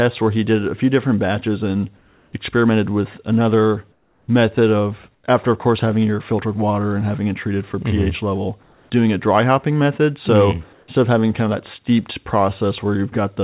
where he did a few different batches and experimented with another method of after of course having your filtered water and having it treated for mm-hmm. pH level, doing a dry hopping method. So mm. instead of having kind of that steeped process where you've got